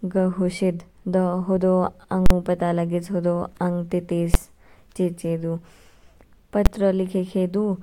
ग हुशिद, दो होदो ग हुशिद, दो आंगु पता लगेच होदो आंग तेतेस चेचे दू। पत्र लिखेखे दू,